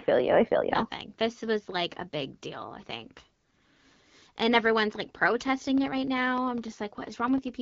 feel you. I feel you. Nothing. This was like a big deal, I think. And everyone's like protesting it right now. I'm just like, what is wrong with you